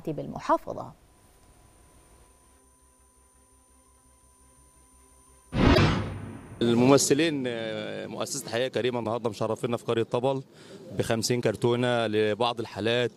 بالمحافظة الممثلين آه، مؤسسة حياة كريمة النهارده مشرفينا في قرية طبل ب 50 كرتونة لبعض الحالات